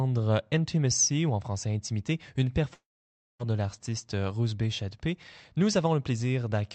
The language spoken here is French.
d'entendre Intimacy, ou en français Intimité, une performance de l'artiste euh, Rousbé Chadpé. Nous avons le plaisir